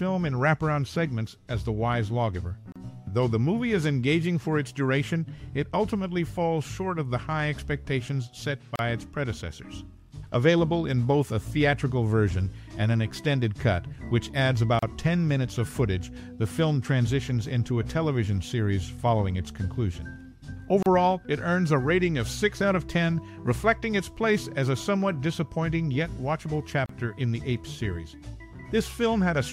film in wraparound segments as the wise lawgiver. Though the movie is engaging for its duration, it ultimately falls short of the high expectations set by its predecessors. Available in both a theatrical version and an extended cut, which adds about 10 minutes of footage, the film transitions into a television series following its conclusion. Overall, it earns a rating of 6 out of 10, reflecting its place as a somewhat disappointing yet watchable chapter in the Apes series. This film had a